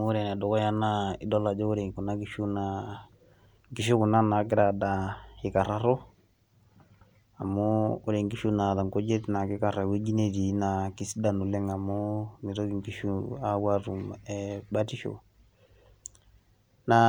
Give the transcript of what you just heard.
wore enedukuya naa, idol ajo wore kuna kishu naa, inkishu kuna naakira aadaa ikarraro, amu wore inkishu naata inkujit naa kikara ewoji netii naa kesidai oleng' amu, mitoki inkishu aapuo aatum batisho.